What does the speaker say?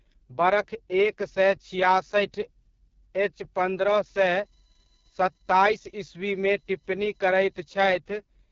बरख एक सए छियासठि एच पन्द्रह सए सत्ताइस ईस्वीमे टिप्पणी करैत छथि